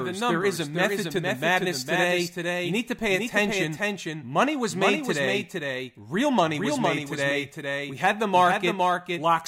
the numbers. There is a method to the madness today. You need to pay attention. Money was made today, real money was made today. We had the market